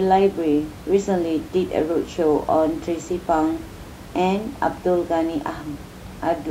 library recently did a roadshow on Tracie Pang and Abdul Ghani